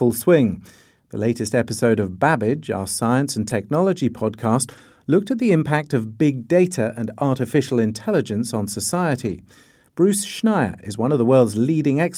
full swing. The latest episode of Babbage, our science and technology podcast, looked at the impact of big data and artificial intelligence on society. Bruce Schneier is one of the world's leading